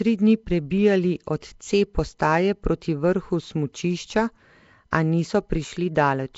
tri dni prebijali od C postaje proti vrhu smučišča, a niso prišli daleč.